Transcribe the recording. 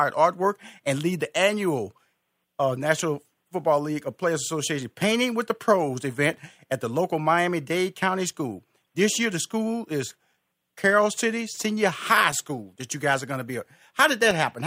artwork, and lead the annual uh, National Football League of Players Association Painting with the Pros event at the local Miami Dade County School. This year, the school is Carol City Senior High School that you guys are going to be. At. How did that happen?